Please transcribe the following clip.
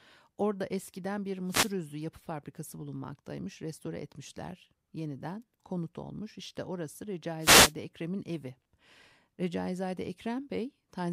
Orada eskiden bir mısır üzü yapı fabrikası bulunmaktaymış. Restore etmişler. Yeniden konut olmuş. İşte orası Recaizade Ekrem'in evi. Recaizade Ekrem Bey